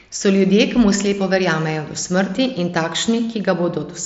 So ljudje, ki mu slepo verjamejo do smrti in takšni, ki ga bodo do